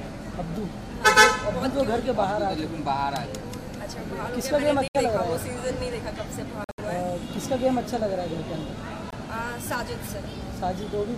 Abdu हाँ। Abdu तो घर के बाहर आ लेकिन बाहर आ गए अच्छा किसका गेम अच्छा लग रहा है सीजन नहीं देखा कब से बाहर हुआ है किसका गेम अच्छा लग रहा है घर के अंदर साजिद सर साजिद वो भी